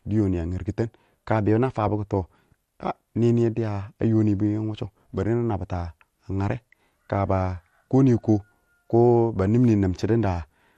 dɪ yɔnɪ a ngɛrkɪtɛn ka bɛ na fabʊ kʊ tɔ, a nɛ nɪyɛ dɪya a yɔ nɪ bɔ ɪng wʊshɔ nɪ nabbitɪn a ngrɛ, kaba kɔ nɪ kɔ, kɔ ba nɛnɪ nɛm shɪdɔn da